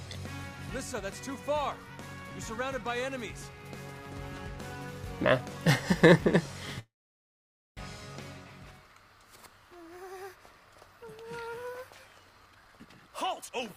Lissa, that's too far. You're surrounded by enemies. Nah. halt, oh